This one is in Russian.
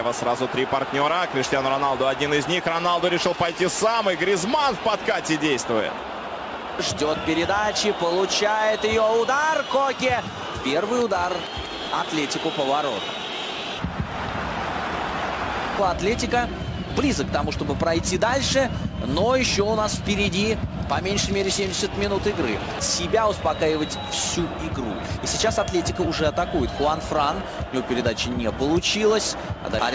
сразу три партнера. Криштиану Роналду один из них. Роналду решил пойти сам. И Гризман в подкате действует. Ждет передачи, получает ее удар Коки. Первый удар Атлетику поворота. Атлетика близок к тому, чтобы пройти дальше. Но еще у нас впереди по меньшей мере 70 минут игры. Себя успокаивать всю игру. И сейчас Атлетика уже атакует. Хуан Фран. У него передачи не получилось. Арест